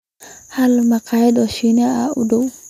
hel makhaayadaha Shiinaha ee u dhow